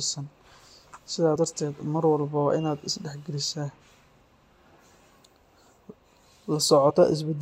dhisan, sidaa darteed mar walba waa in aad isdhexgelisaa, la socotaa